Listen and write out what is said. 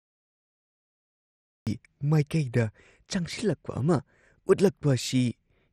ꯃꯥꯏꯀꯩꯗ ꯆꯪꯁꯤꯜꯂꯛꯄ ꯑꯃ ꯎꯠꯂꯛꯄꯁꯤ